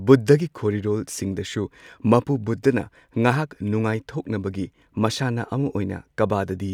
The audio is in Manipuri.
ꯕꯨꯙꯒꯤ ꯈꯣꯔꯤꯔꯣꯜꯁꯤꯡꯗꯁꯨ ꯃꯄꯨ ꯕꯨꯙꯅ ꯉꯥꯏꯍꯥꯛ ꯅꯨꯡꯉꯥꯏꯊꯣꯛꯅꯕꯒꯤ ꯃꯁꯥꯟꯅ ꯑꯃ ꯑꯣꯏꯅ ꯀꯕꯗꯗꯤ